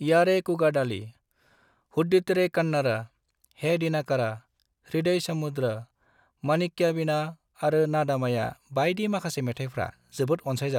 यारेकूगडाली, हुट्टीडेरे कन्नड़, हे दिनाकारा, हृदय समुद्र, माणिक्यवीणा आरो नादमया बायदि माखासे मेथायफ्रा जोबोद अनसायजादोंमोन।